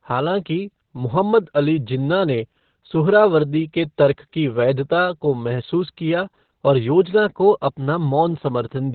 हालाँकि, मुहम्मद अली जिन्ना ने सुहरावर्दी के तर्क की वैधता को महसूस किया और योजना को अपना मौन समर्थन